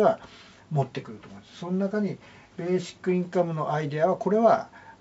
は持ってくると思います。その中にベーシックインカムのアイデアはこれは